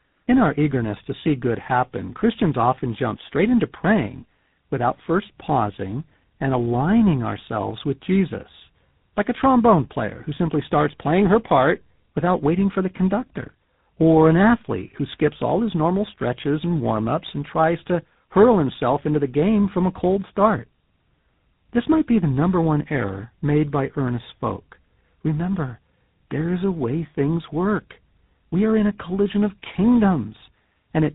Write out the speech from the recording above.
In our eagerness to see good happen, Christians often jump straight into praying without first pausing and aligning ourselves with Jesus, like a trombone player who simply starts playing her part without waiting for the conductor, or an athlete who skips all his normal stretches and warm ups and tries to hurl himself into the game from a cold start. This might be the number one error made by earnest folk. Remember, there is a way things work. We are in a collision of kingdoms, and it